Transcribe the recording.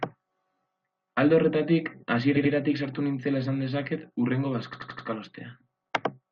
Alde horretatik, hasieratik sartu nintzela esan dezaket hurrengo bazkalostean.